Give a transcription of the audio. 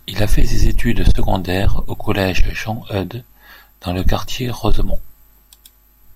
Il a fait ses études secondaires au Collège Jean-Eudes, dans le quartier Rosemont.